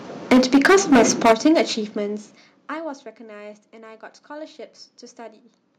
and because of my sporting achievements I was recognised and I got scholarships to study